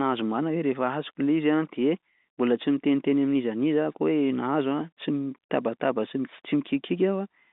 nahazo marina ve? Dia rehefa azoko ilay izy an dia mbola tsy miteniteny amin'iza amin'iza aho aho hoe nahazo ah, tsy mitabataba, tsy mikiakiaka aho an,